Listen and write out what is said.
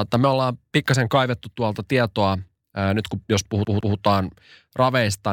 me ollaan pikkasen kaivettu tuolta tietoa, nyt kun jos puhutaan raveista,